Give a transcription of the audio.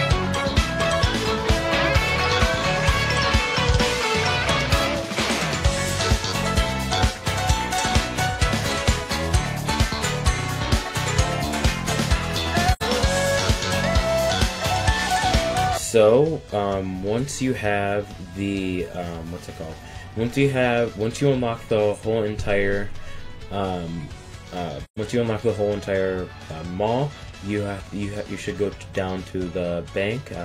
So um, once you have the um, what's it called? Once you have once you unlock the whole entire um, uh, once you unlock the whole entire uh, mall, you have you have you should go down to the bank. I